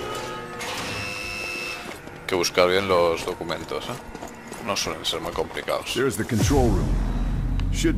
Hay que buscar bien los documentos, ¿eh? No suelen ser muy complicados. There's the control room. Should